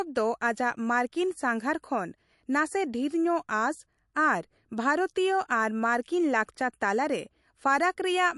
ᱫᱚ ᱟᱡᱟᱜ ᱢᱟᱨᱠᱤᱱ ᱥᱟᱸᱜᱷᱟᱨ ᱠᱷᱚᱱ ᱱᱟᱥᱮ ᱰᱷᱤᱨ ᱧᱚᱜ ᱟᱸᱥ ᱟᱨ ᱵᱷᱟᱨᱚᱛᱤᱭᱚ ᱟᱨ ᱢᱟᱨᱠᱤᱱ ᱞᱟᱠᱪᱟᱨ ᱛᱟᱞᱟᱨᱮ ᱯᱷᱟᱨᱟᱠ ᱨᱮᱭᱟᱜ